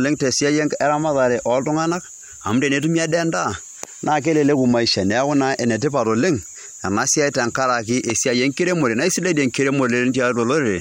oleng' te siai eramatare oltung'anak amu tenetumi ade endaa naa keleleku maisha. Neeku naa enetipat oleng' ena siai tenkaraki esiai enkiremore nae sidai enkiremore tiatua olorere